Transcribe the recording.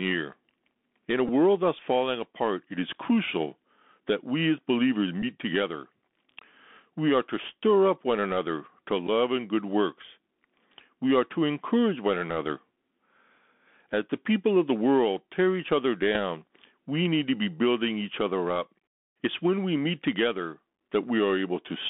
near. In a world thus falling apart, it is crucial that we as believers meet together. We are to stir up one another to love and good works, we are to encourage one another. As the people of the world tear each other down, we need to be building each other up. It's when we meet together that we are able to